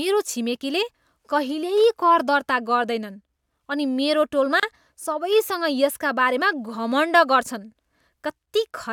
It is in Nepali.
मेरो छिमेकीले कहिल्यै कर दर्ता गर्दैनन् अनि मेरो टोलमा सबैसँग यसका बारेमा घमण्ड गर्छन्। कति